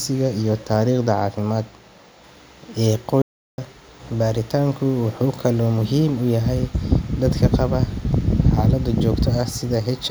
jinsiga iyo taariiqda caafimadh iyo qooysks baaritanka waxa kale oo muhiim uyahay dhadhka qabo xaladha joogtadha ah